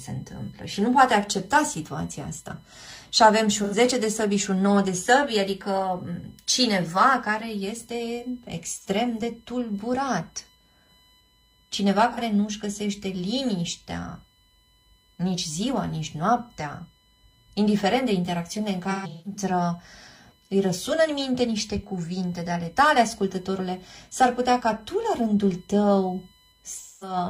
se întâmplă și nu poate accepta situația asta. Și avem și 10 de săbi și un 9 de săbi, adică cineva care este extrem de tulburat. Cineva care nu își găsește liniștea, nici ziua, nici noaptea, indiferent de interacțiune în care intră, uh, îi răsună în minte niște cuvinte de ale tale, ascultătorule, s-ar putea ca tu la rândul tău să